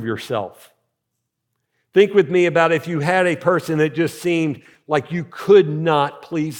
yourself. Think with me about if you had a person that just seemed like you could not please